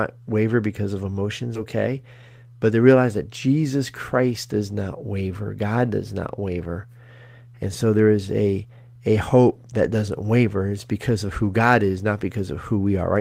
might waver because of emotions, okay. But they realize that Jesus Christ does not waver, God does not waver. And so there is a a hope that doesn't waver It's because of who God is, not because of who we are, right?